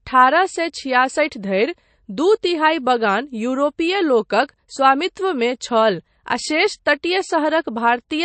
अठारह सए छियासठि धरि दू तिहाई बगान यूरोपीय लोकक स्वामित्वमे छल आ शेष तटीय शहरक भारतीयक